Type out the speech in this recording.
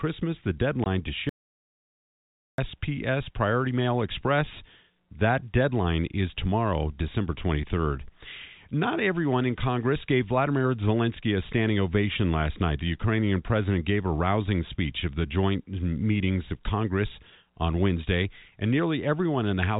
Christmas, the deadline to ship USPS Priority Mail Express, that deadline is tomorrow, December 23rd. Not everyone in Congress gave Vladimir Zelensky a standing ovation last night. The Ukrainian president gave a rousing speech of the joint meetings of Congress on Wednesday, and nearly everyone in the House